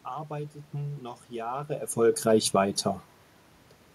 arbeiteten noch Jahre erfolgreich weiter.